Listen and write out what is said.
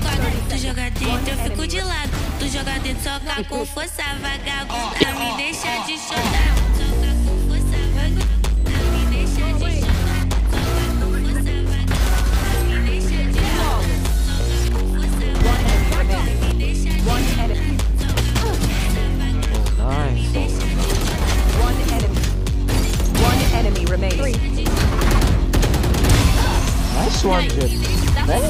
quatro, tu joga dentro, eu fico de lado. Tu joga dentro, soca com força, vagabundo. this